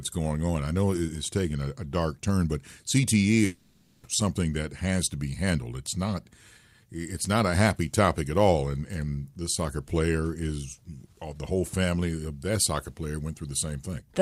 going on." I know it's taken a, a, dark turn, but CTE something that has to be handled. It's not it's not a happy topic at all, and and the soccer player is the whole family of that soccer player went through the same thing. The